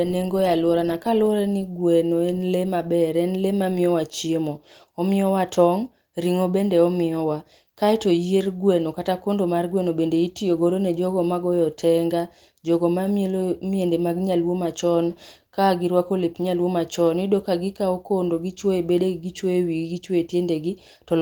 nengo e alworana kaluwore ni gweno en le maber en le mamiyowa chiemo. Omiyowa tong', ring'o bende omiyowa. kae to yier gweno kata kondo mar gweno bende itiyogo e jogo magoyo otenga, jogo mamielo miende mag Joluo machon, ka girwako lep Nyaluo machon, iyudo ka gikawo kondo gichwoyo ebdegi gichwoyo ewigi gichwoyo e tiendegi to